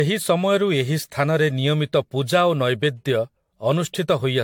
ସେହି ସମୟରୁ ଏହି ସ୍ଥାନରେ ନିୟମିତ ପୂଜା ଓ ନୈବେଦ୍ୟ ଅନୁଷ୍ଠିତ